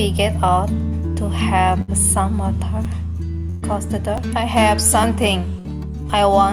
get out to have some water. Costello. I have something I want